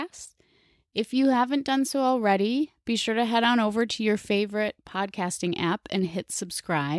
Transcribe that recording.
If you haven't done so already, be sure to head on over to your favorite podcasting app and hit subscribe.